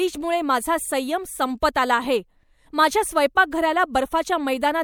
फ्रीजमुळे माझा संयम संपत आला आहे. माझ्या स्वयंपाकघराला बर्फाच्या मैदानात